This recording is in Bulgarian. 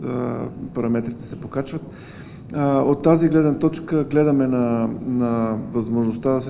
параметрите се покачват. От тази гледна точка гледаме на, на възможността да се